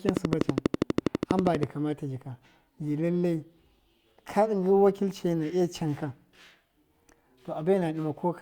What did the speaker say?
nikin sɨba can hamba dɨ kamata ka rika ji lalle ka ɗɨnge wakilcena e canka to abe na ɗɨma kokarɨ